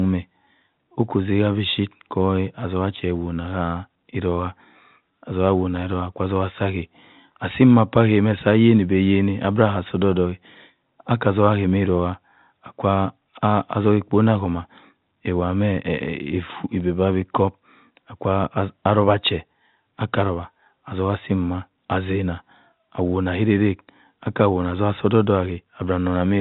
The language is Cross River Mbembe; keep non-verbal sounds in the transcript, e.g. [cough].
anagm. oku ose ma chip otagh che awona gah eroka akwa togha isa ake. asi mbi kpa ake-ya mayini-oyini obera aga asi edok-edok. aka togha ake yi eroka akwa [hesitation] atogha ebong akuma ebibire bek kup. aka arowa atogha asi mbi kup. aka arowa atongh asi mbi atena abara ayok asi-odik-odok